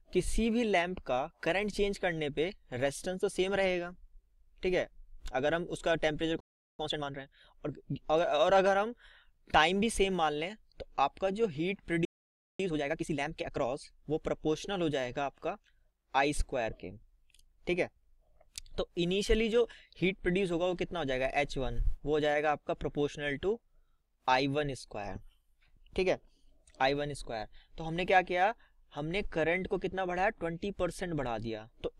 किसी भी लैंप का करंट चेंज करने पे रेजिस्टेंस तो सेम रहेगा ठीक है अगर हम उसका टेम्परेचर कांस्टेंट मान रहे हैं और और अगर हम टाइम भी सेम मान लें तो आपका जो हीट प्रोड्यूस हो जाएगा किसी लैम्प के अक्रॉस वो प्रपोर्शनल हो जाएगा आपका आई स्क्वायर के ठीक है तो इनिशियली जो हीट प्रोड्यूस होगा वो कितना हो जाएगा एच वन वो हो जाएगा आपका proportional to I one square ठीक है आई वन स्क्वायर तो हमने क्या किया हमने करंट को कितना बढ़ाया ट्वेंटी परसेंट बढ़ा दिया तो